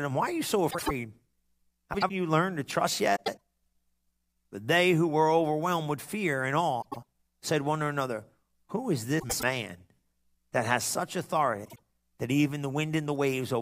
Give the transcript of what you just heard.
them, Why are you so afraid? Haven't you learned to trust yet? But they who were overwhelmed with fear and awe said one to another, Who is this man that has such authority that even the wind and the waves